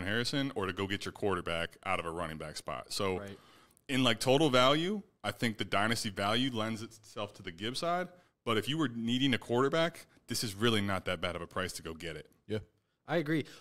Harrison or to go get your quarterback out of a running back spot. So right. in like total value, I think the dynasty value lends itself to the Gibbs side. But if you were needing a quarterback, this is really not that bad of a price to go get it. Yeah. I agree.